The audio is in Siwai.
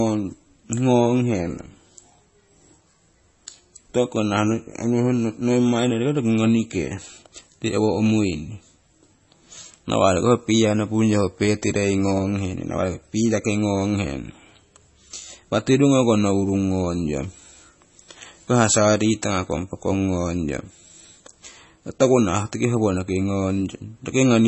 gnong henong tokuko nahah nommainno horoki ngonike tii owo umuini nawa' roki ho beer nopingyo ho birthday gnonghene nawah roki beerki ngonghene. Impa tirugnoko nourung ngongye ho ha charlie tanagakong pokong ngongye, toku nahah tiki howoniki ngong yong roki